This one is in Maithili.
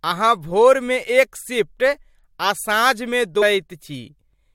अहाँ भोरमे एक शिफ्ट आ साँझमे दोसर करैत छी!